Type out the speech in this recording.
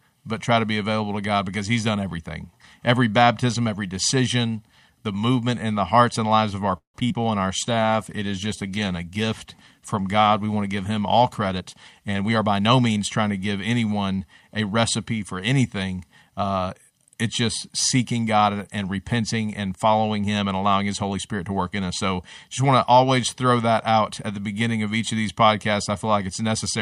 but try to be available to God because He's done everything. Every baptism, every decision, the movement in the hearts and lives of our people and our staff. It is just, again, a gift from God. We want to give Him all credit. And we are by no means trying to give anyone a recipe for anything. Uh, it's just seeking God and repenting and following Him and allowing His Holy Spirit to work in us. So just want to always throw that out at the beginning of each of these podcasts. I feel like it's necessary